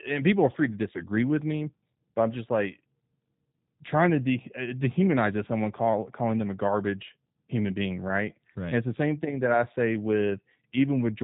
and people are free to disagree with me, but I'm just like trying to de- uh, dehumanize as someone call, calling them a garbage human being, right? Right. And it's the same thing that I say with even with